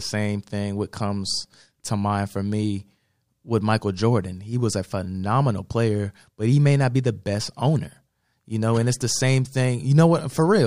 same thing what comes to mind for me with Michael Jordan. He was a phenomenal player, but he may not be the best owner. You know, and it's the same thing. You know what? For real.